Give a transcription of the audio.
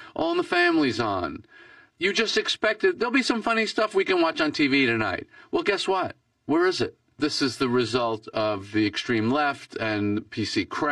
All in the Family's on." You just expected there'll be some funny stuff we can watch on TV tonight. Well, guess what? Where is it? This is the result of the extreme left and PC